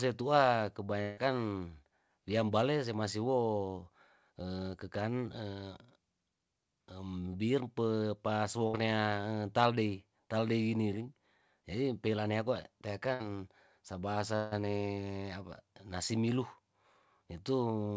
setua kebanyakan wiambale semasiwo kekanen biem pe pas woknea taldi taldi ini ring jadi pelanea ko teakan sabahasa ne apa nasi milu itu